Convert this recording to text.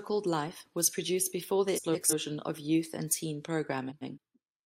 Life" was produced before the explosion of youth and teen programming.